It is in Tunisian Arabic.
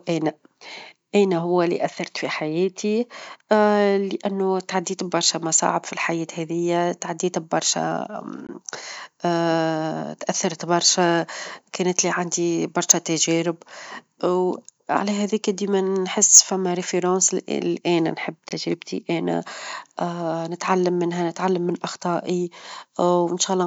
أنا، أنا هو لي أثرت في حياتي لأنه اتعديت ببرشا مصاعب في الحياة هذيا، اتعديت ببرشا تأثرت برشا كانت لي عندي برشا تجارب، و على هاذيك ديما نحس فما مرجع لأنا نحب تجربتي أنا نتعلم منها نتعلم من أخطائي وإن شاء الله